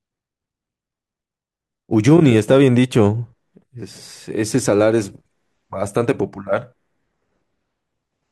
Uyuni, está bien dicho. Es- ese salar es bastante popular.